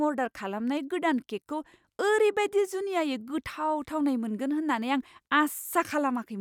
Order खालामनाय गोदान केकखौ ओरैबादि जुनियायै गोथाव थावनाय मोनगोन होननानै आं आसा खालामाखैमोन।